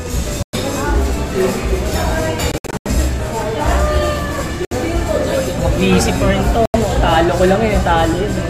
naglalaro? Iniisip ko rin Talo ko lang yun. Eh, talo yun. No?